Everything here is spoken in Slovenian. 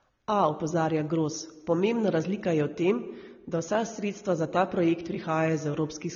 A, opozarja Gros, pomembna razlika je v tem, da vsa sredstva za ta projekt prihajajo iz evropskih